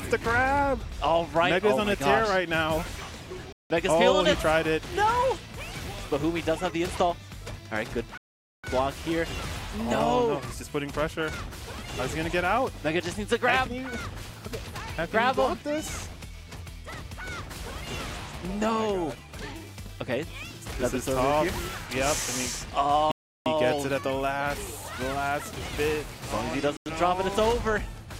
the grab. All right. Mega's oh on a tear gosh. right now. Mega's oh, feeling it. tried it. No. But Humi does have the install. All right, good block here. Oh, no. Oh, no. He's just putting pressure. I was gonna get out. Mega just needs to grab. How you, grab you him. this? No. Oh okay. This is top. Here. Yep, and he, oh. he gets it oh. at the last, the last bit. As long as he oh, doesn't no. drop it, it's over.